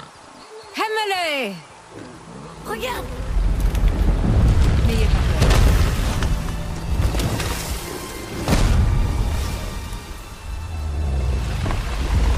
Regarde